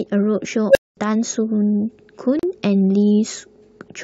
a roadshow Tan soon Khoon and lease